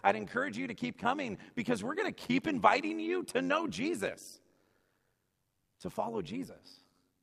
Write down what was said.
I'd encourage you to keep coming because we're going to keep inviting you to know Jesus, to follow Jesus.